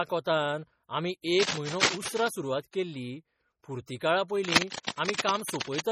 कोंतान आमी एक म्हयनो उसरां सुरवात केल्ली, पुर्तीकाळा पयलीं आमी काम सोंपयतले